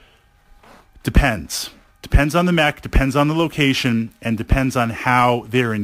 Depends. Depends on the mech, depends on the location, and depends on how they're